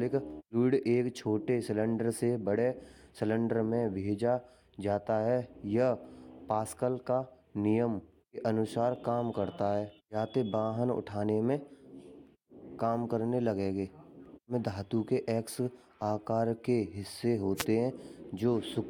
एक छोटे सिलेंडर से बड़े सिलेंडर में भेजा जाता है यह पास्कल का नियम अनुसार काम करता है। यते वाहन उठाने में काम करने लगेंगे। इसमें धातु के एक्स आकार के हिस्से होते है जो